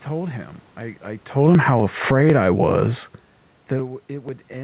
told him, I I told him how afraid I was that it, it would end